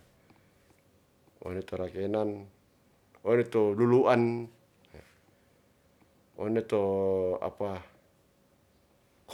one to rakenan, one to lulu'an one to apa,